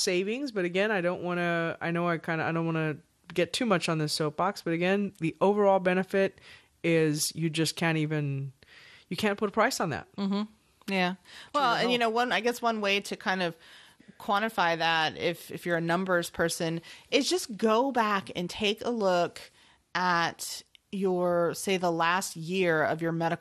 savings. But again, I don't want to. I know I kind of. I don't want to get too much on this soapbox. But again, the overall benefit is you just can't even. You can't put a price on that. Mm-hmm. Yeah. Well, and you know, one. I guess one way to kind of quantify that, if if you're a numbers person, is just go back and take a look at your say the last year of your medical